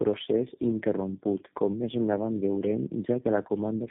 procés interromput, com més endavant veurem, ja que la comanda